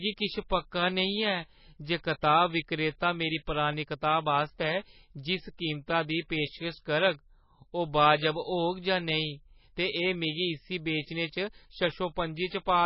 किश पक्का नेईं ऐ जे कताब विक्रेता मेरी परानी कताबा आस्तै जिस कीमता दी पेशकश करग ओह् बाजब होग जां नेईं, ते एह् मिगी इस्सी बेचने च शशोपंजै च पा